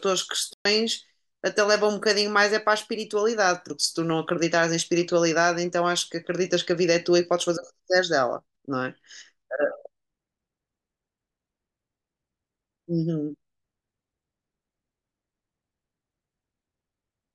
tuas questões até levam um bocadinho mais é para a espiritualidade, porque se tu não acreditares em espiritualidade, então acho que acreditas que a vida é tua e podes fazer o que quiseres dela, não é? Uhum,